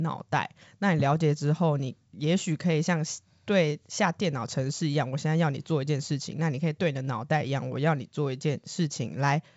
脑袋。那你了解之后，你也许可以像对下电脑程式一样，我现在要你做一件事情，那你可以对你的脑袋一样，我要你做一件事情来。